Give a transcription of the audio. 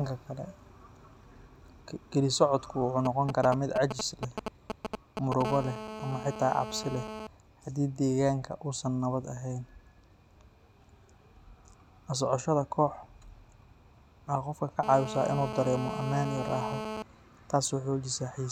Dhanka kale, keli socodku wuxuu noqon karaa mid caajis leh, murugo leh ama xitaa cabsi leh haddii deegaanka uusan nabad ahayn. La socoshada koox waxay qofka ka caawisaa in uu dareemo ammaan iyo raaxo, taasoo xoojisa